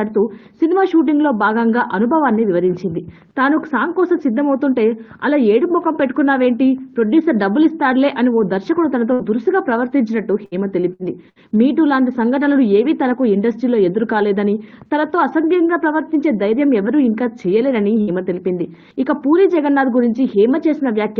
cinema shooting లో భాగంగా అనుభవాన్ని వివరించింది తాను సాంగ్ కోసం సిద్ధమవుతుంటే అలా ఏడు ముఖం పెట్టుకున్నావేంటి ప్రొడ్యూసర్ డబ్బులు ఇస్తాడులే అని ఓ దర్శకుడు తనతో దురుసుగా ప్రవర్తించినట్టు హేమ తెలిపింది మీటూ లాంటి సంఘటనలు ఏవీ తనకు ఇండస్ట్రీలో ఎదురు కాలేదని తనతో అసభ్యంగా ప్రవర్తించే ధైర్యం ఎవరూ ఇంకా చేయలేనని హేమ తెలిపింది ఇక పూరి జగన్నాథ్ గురించి హేమ చేసిన వ్యాఖ్యలు